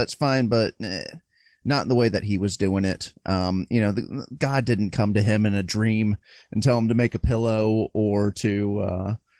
that's fine, but. Eh, not in the way that he was doing it. Um, you know, the, God didn't come to him in a dream and tell him to make a pillow or to, uh,